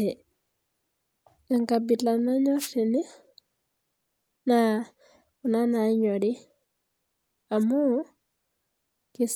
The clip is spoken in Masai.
enkabila nanyor tene, naa kuna nanyori amu,